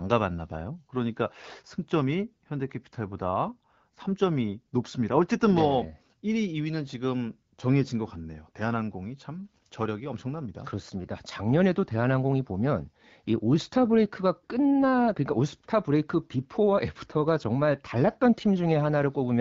가봤나 봐요. 그러니까 승점이 현대캐피탈보다 3점이 높습니다. 어쨌든 뭐 네. 1위, 2위는 지금 정해진 것 같네요. 대한항공이 참 저력이 엄청납니다. 그렇습니다. 작년에도 대한항공이 보면 이 올스타 브레이크가 끝나 그러니까 올스타 브레이크 비포와 애프터가 정말 달랐던 팀 중에 하나를 꼽으면